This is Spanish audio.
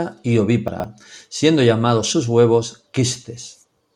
y ovípara, siendo llamados sus huevos quistes.